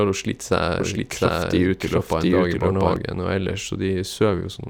Klarer å slite seg kraftig ut i løpet av en dag i barnehagen og ellers, så de sover jo som